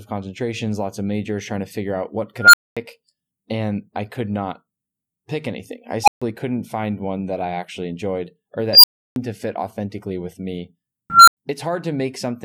of concentrations, lots of majors, trying to figure out what could pick. And I could not pick anything. I simply couldn't find one that I actually enjoyed or that seemed to fit authentically with me. It's hard to make